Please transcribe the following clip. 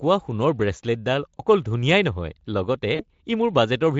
পকোৱা সোণৰ ব্ৰেচলেটডাল অকল ধুনীয়াই নহয় লগতে ই মোৰ বাজেটৰ